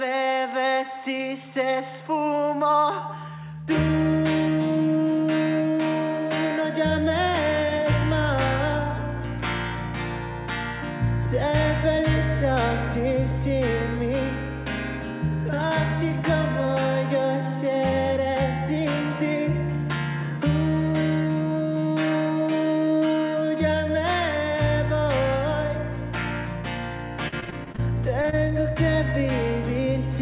si se esfumó. Tú no llames más. Sé feliz así sin mí. Así como que vivir